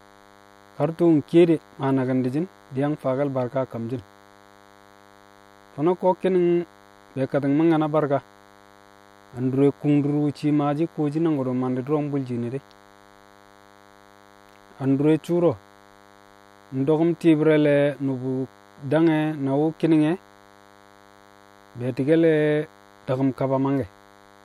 kar tu̱u̱ nkiye de maa naki̱n di̱shi̱n di̱ yang faake̱l barka a kamshi̱n, fo̱no̱ ko̱ ki̱ni̱ng be̱e̱kati̱ng mangke̱ na barka, a ndure kung dur shii maashi̱ kuwoshi nang ko̱du̱ mandi̱ du̱ro̱ mbu̱l shiine de. A ndure shu̱u̱ro̱, ndo̱ku̱m ti̱i̱bi̱re̱ le̱ nu̱bu̱ dang e̱ na wu̱ ki̱ni̱ng e̱, be̱lle̱ daku̱m kaba mangke̱